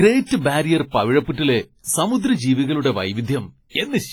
great barrier പവിഴപ്പുറ്റിലെ സമുദ്രജീവികളുടെ വൈവിധ്യം എന്നെ